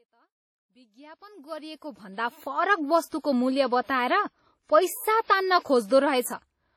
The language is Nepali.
त विज्ञापन गरिएको भन्दा फरक वस्तुको मूल्य बताएर पैसा तान्न खोज्दो रहेछ।